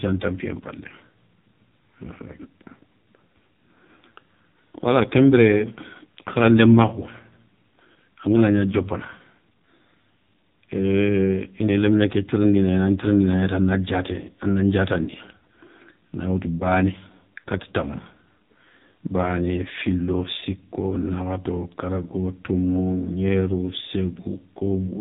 gnana tampiye mpale. Wala kembire khara lemakhou; an gana gna diopana ini lemine ke tirindini, i nan tirindina ina ti ana diaate, ana ndjatandi, na woutou baane kati tamou. Baane, filo, sikko, nakhato, karago, toumou, gnerou, segou, kobou,